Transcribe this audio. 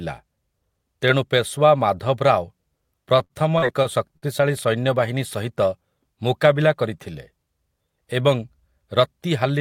ଥିଲା, ତେଣୁ ପେଶୱା ମାଧବରାଓ ପ୍ରଥମ ଏକ ଶକ୍ତିଶାଳୀ ସୈନ୍ୟବାହିନୀ ସହିତ ମୁକାବିଲା କରିଥିଲେ ଏବଂ ରତ୍ତିହାଲ୍ଲି